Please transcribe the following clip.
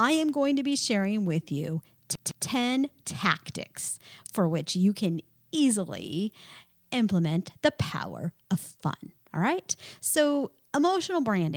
I am going to be sharing with you 10 tactics for which you can easily implement the power of fun. All right, so Emotional branding.